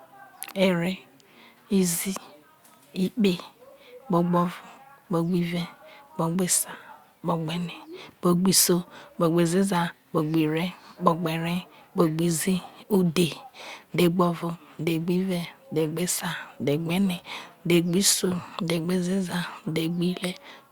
eree, izii ikpe gbo o̱vo kpe gbo ive kpe gbo esa kpe gbo ene kpe gbo iso kpe gbo ezeza lane gbo izii udhe dhe gbo ovo dhe gbo̱ ivi dhe gbo esa dhe gbo ene dhe gbo iso dhe ezeza dhe gbo ihre